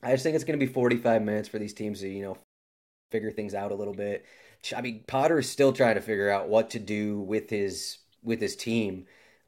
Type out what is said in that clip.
I just think it's going to be 45 minutes for these teams to you know figure things out a little bit. I mean, Potter is still trying to figure out what to do with his with his team.